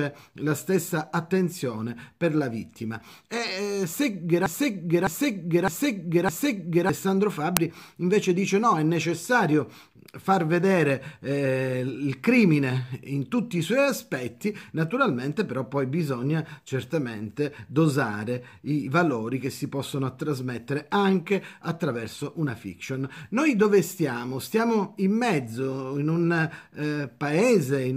la stessa attenzione per la vittima. E eh, se Gerardo Alessandro Fabri invece dice no, è necessario far vedere eh, il crimine in tutti i suoi aspetti, naturalmente però poi bisogna certamente dosare i valori che si possono trasmettere anche a attraverso una fiction. Noi dove stiamo? Stiamo in mezzo, in un eh, paese, in